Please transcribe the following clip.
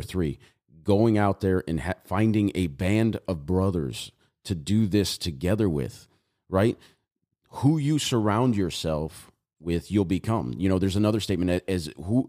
three, going out there and ha- finding a band of brothers to do this together with, right? Who you surround yourself with, you'll become. You know, there's another statement as who,